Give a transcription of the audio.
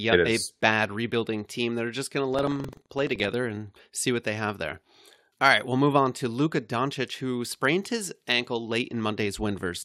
a bad rebuilding team that are just going to let them play together and see what they have there. All right, we'll move on to Luka Doncic, who sprained his ankle late in Monday's win versus